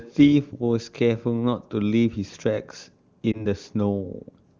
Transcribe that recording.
thief was careful not to leave his tracks in the snow